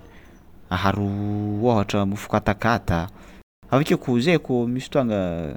aharo ôhatra mofo katakata avy akeo koa zahay koa misy fotoagna